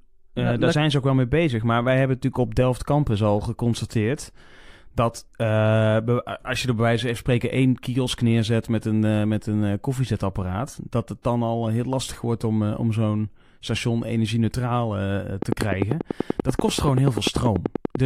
Eh, daar zijn ze ook wel mee bezig. Maar wij hebben natuurlijk op Delft Campus al geconstateerd dat eh, als je er bij wijze van spreken één kiosk neerzet met een, eh, met een koffiezetapparaat, dat het dan al heel lastig wordt om, om zo'n station energie neutraal te krijgen. Dat kost gewoon heel veel stroom.